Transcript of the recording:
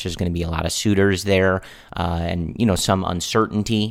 there's going to be a lot of suitors there, uh, and you know some uncertainty,